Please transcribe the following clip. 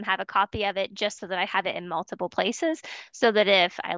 have a copy of it just so that I have it in multiple places, so that if I